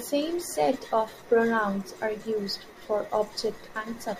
same set of pronouns are used for object and